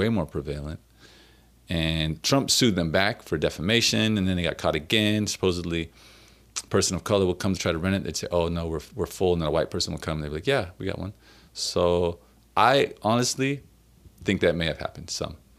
more prevalent. And Trump sued them back for defamation, and then they got caught again. Supposedly, a person of color would come to try to rent it. They'd say, "Oh no, we're we're full," and then a white person would come. and They'd be like, "Yeah, we got one." So I honestly think that may have happened. Some